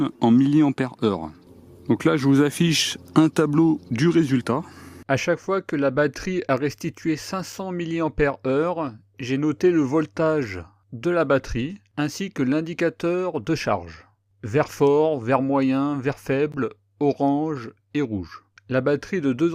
en milliampères-heure. Donc là, je vous affiche un tableau du résultat. À chaque fois que la batterie a restitué 500 milliampères-heure, j'ai noté le voltage de la batterie ainsi que l'indicateur de charge. Vert fort, vert moyen, vert faible, orange et rouge. La batterie de 2